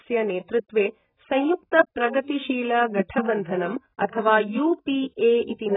नेतृत्वे संयुक्तप्रगतिशीलगठबन्धनम्, अथवा यू पी ए इति